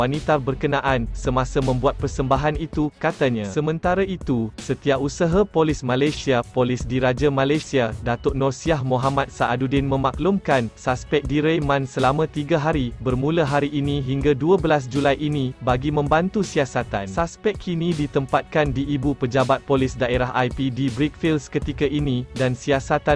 wanita berkenaan semasa membuat persembahan itu, katanya. Sementara itu, setiausaha polis Malaysia, Polis Diraja Malaysia, Datuk Nosiah Muhammad Saadudin memaklumkan suspek di Rayman selama 3 hari, bermula hari ini hingga 12 Julai ini, bagi membantu siasatan. Suspek kini ditempatkan di Ibu Pejabat Polis Daerah IPD Brickfields ketika ini, dan siasatan